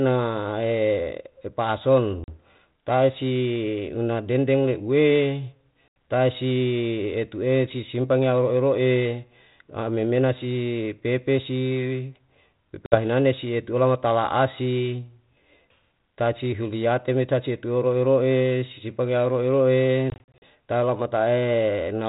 nae pason tae si una dendeng leuwe tae si etu'e si simpang yaoro'e ro'e amemena, pepesi, pepe kahinane si etu'e lama tala asi, tae si hiliyate me tae si tuwe ro'e ro'e, si sipageya ro'e ro'e, tau lamata'e